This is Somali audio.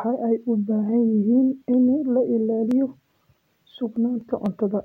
waxa ay u baahan yihiin in la ilaaliyo sugnaanta cuntada.